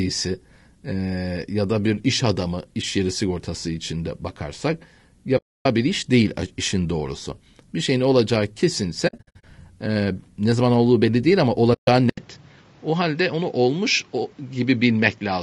reisi e, ya da bir iş adamı iş yeri sigortası içinde bakarsak yapacağı bir iş değil işin doğrusu bir şeyin olacağı kesinse e, ne zaman olduğu belli değil ama olacağı net. O halde onu olmuş o gibi bilmek